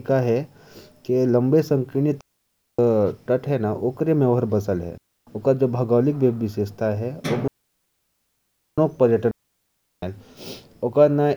के तट से जुड़ा हुआ है। इसका भौगोलिक क्षेत्र इसे प्रमुख पर्यटन बनाता है।